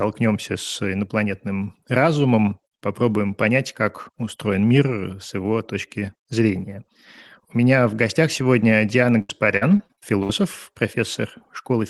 столкнемся с инопланетным разумом, попробуем понять, как устроен мир с его точки зрения? У меня в гостях сегодня Диана Гаспарян, философ, профессор школы